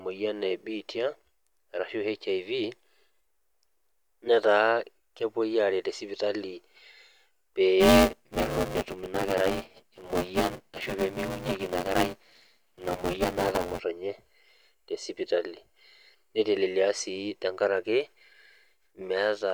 emuoyian ebiitia arashu HIV netaa kepuoi aret tesipitali pee melo netum inakerai emuoyian ashu peemeunyeki inakerai ina muoyan naata ngotonye tesipitali. Neitelelia sii tengarake meeta